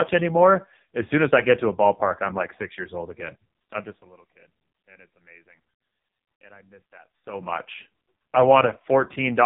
anymore, as soon as I get to a ballpark, I'm like six years old again. I'm just a little kid, and it's amazing. And I miss that so much. I want a $14